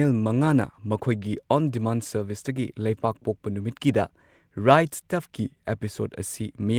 ꯃꯉꯥꯅ ꯃꯈꯣꯢꯒꯤ on demand ꯁꯔꯕꯤꯁꯇꯒꯤ ꯂꯩꯄꯥꯛꯄꯣꯛꯄ ꯅꯨꯃꯤꯠꯀꯤ ꯗ ꯔꯥꯏꯠ ꯁ꯭ꯇꯐꯀꯤ ꯑꯦꯄꯤꯁꯣꯗ ꯑꯁꯤ